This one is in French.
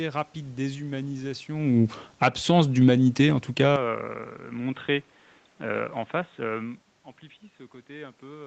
rapide déshumanisation ou absence d'humanité en tout cas montrée en face amplifie ce côté un peu